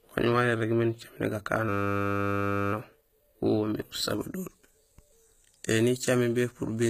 Waañ waan irégmé nicaméné gakano wo woomé usabador; éni icaméné bé puur biin